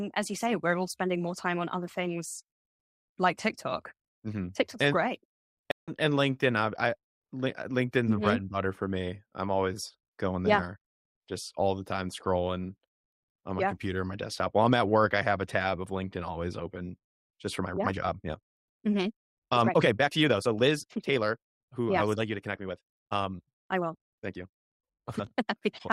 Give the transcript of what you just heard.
and as you say, we're all spending more time on other things like TikTok. Mm-hmm. TikTok's and, great. And and LinkedIn, I, I LinkedIn mm-hmm. the bread and butter for me. I'm always going there. Yeah. Just all the time scrolling on my yeah. computer, my desktop. While I'm at work, I have a tab of LinkedIn always open just for my yeah. my job. Yeah. Mm-hmm. Um, Okay, back to you though. So Liz Taylor, who yes. I would like you to connect me with. Um, I will. Thank you. happy we'll,